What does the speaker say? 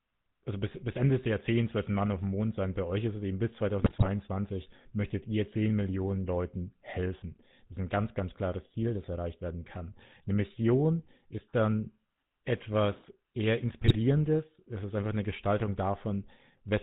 also bis, bis Ende des Jahrzehnts wird ein Mann auf dem Mond sein. Bei euch ist es eben bis 2022, möchtet ihr 10 Millionen Leuten helfen. Das ist ein ganz, ganz klares Ziel, das erreicht werden kann. Eine Mission ist dann etwas eher Inspirierendes. Es ist einfach eine Gestaltung davon,